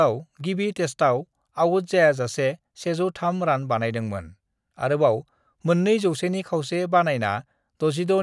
गिबि टेस्टआव आउटजायाजासे 103 रान बानायदोंमोन, आरोबाव मोन्नै जौसेनि खावसे बानायना 66